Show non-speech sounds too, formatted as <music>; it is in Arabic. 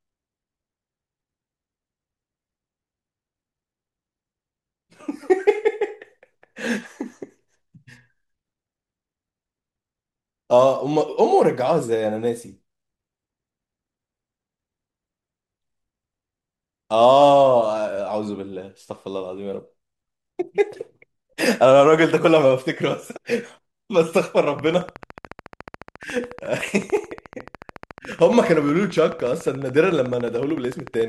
اه أم... امه رجعوها ازاي انا ناسي اه اعوذ بالله استغفر الله العظيم يا رب انا الراجل ده كل ما بفتكره بس <laughs> بستغفر ربنا <laughs> هم كانوا بيقولوا له تشاك اصلا نادرا لما ندهوا له بالاسم التاني